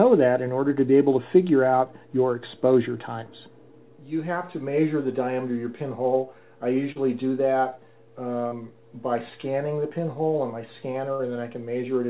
know that in order to be able to figure out your exposure times. You have to measure the diameter of your pinhole. I usually do that um, by scanning the pinhole on my scanner and then I can measure it